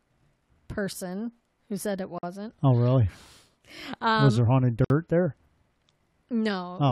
person who said it wasn't. Oh, really? Um, was there haunted dirt there? No.